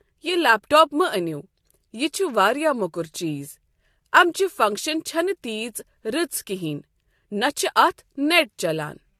یہِ لٮ۪پٹاپ مہٕ أنیو یہِ چھُ واریاہ موٚکُر چیٖز أمۍ چہِ فَنٛگشَن چھنہ تیٖژ رٕژ کِہیٖنۍ نہ چھِ اَتھ نٮ۪ٹ چَلَان ۔